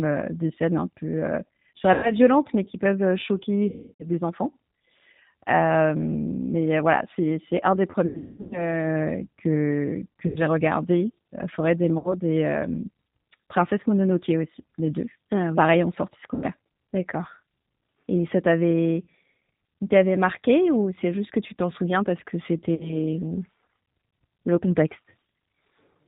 même des scènes un peu, je dirais violentes, mais qui peuvent choquer des enfants. mais voilà, c'est un des premiers films que, que j'ai regardé, Forêt d'émeraude et Princesse Mononoke aussi, les deux. Ah Pareil en sortie scolaire. D'accord. Et ça t'avait il t'avait marqué ou c'est juste que tu t'en souviens parce que c'était le contexte